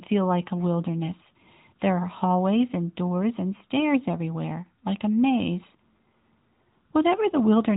feel like a wilderness. There are hallways and doors and stairs everywhere, like a maze. Whatever the wilderness